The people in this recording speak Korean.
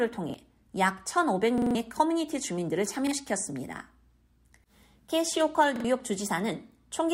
통해 약 1,500명의 커뮤니티 주민들을 참여시켰습니다. 캐시오컬 뉴욕 주지사는 총기